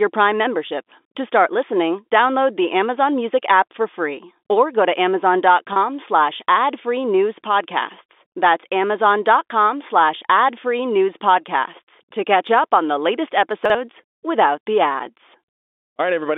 your Prime membership. To start listening, download the Amazon Music app for free or go to amazon.com slash ad free news podcasts. That's amazon.com slash ad free news podcasts to catch up on the latest episodes without the ads. All right, everybody,